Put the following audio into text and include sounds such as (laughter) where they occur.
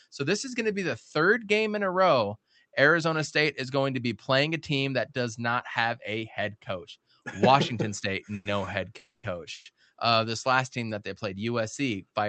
So this is going to be the third game in a row. Arizona State is going to be playing a team that does not have a head coach. Washington (laughs) State, no head coach. Uh, this last team that they played, USC,